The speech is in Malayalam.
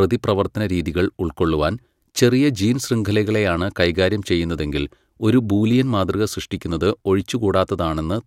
പ്രതിപ്രവർത്തനരീതികൾ ഉൾക്കൊള്ളുവാൻ, ചെറിയ ജീൻ ശൃംഖലകളെയാണ് കൈകാര്യം ചെയ്യുന്നതെങ്കിൽ, ഒരു ബൂലിയൻ മാതൃക സൃഷ്ടിക്കുന്നത് ഒഴിച്ചുകൂടാത്തതാണെന്ന്